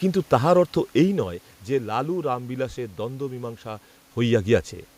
কিন্তু তাহার অর্থ এই নয় যে, লালু রামবিলাসের দ্বন্দ্ব মীমাংসা হইয়া গিয়াছে